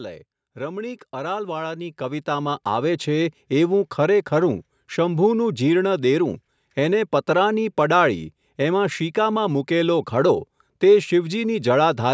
રમણીક અરાલવાળાની કવિતામાં આવે છે, એવું ખરેખરું, શંભુનું જીર્ણ દેરું, એને પતરાંની પડાળી, એમાં શીકામાં મૂકેલો ઘડો, તે શિવજીની જળાધારી,